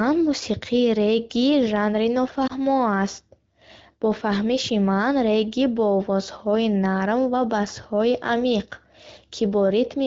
мусиқии регги жанри нофаҳмо аст. Бо фаҳмиши ман регги бо овозҳои нарм ва басҳои амиқ, ки бо ритми